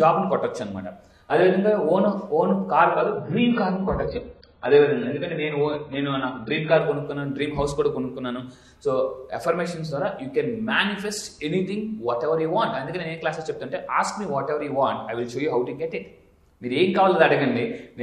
జాబ్ని కొట్టచ్చు అనమాట అదేవిధంగా ఓన్ ఓన్ కార్ కాదు డ్రీమ్ కార్ని కొట్టచ్చు అదేవిధంగా ఎందుకంటే నేను నేను నాకు డ్రీమ్ కార్ కొనుక్కున్నాను డ్రీమ్ హౌస్ కూడా కొనుక్కున్నాను సో ఎఫర్మేషన్స్ ద్వారా you can manifest anything whatever you want అందుకని నేను ఏ క్లాసెస్ చెప్తుంటే ask me whatever you want I will show you how to get it మీరు ఏం కావాలో అడగండి